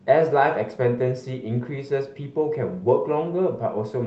as life expectancy increases people can work longer but also